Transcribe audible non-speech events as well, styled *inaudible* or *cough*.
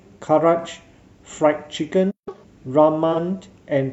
Karaage Fried Chicken *unintelligible* and